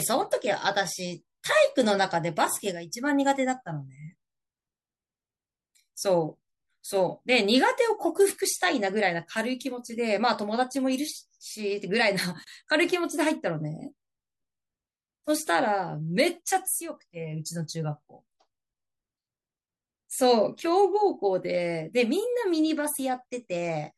その時私、体育の中でバスケが一番苦手だったのね。そう。そう。で、苦手を克服したいなぐらいな軽い気持ちで、まあ友達もいるし、ぐらいな 軽い気持ちで入ったのね。そしたら、めっちゃ強くて、うちの中学校。そう、強豪校で、で、みんなミニバスやってて、